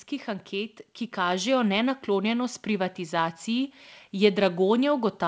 anket, ki kažejo nenaklonjenost privatizaciji, je Dragonja